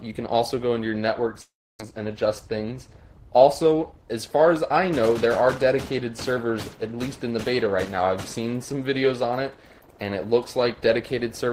You can also go into your network settings and adjust things. Also, as far as I know, there are dedicated servers, at least in the beta right now. I've seen some videos on it, and it looks like dedicated servers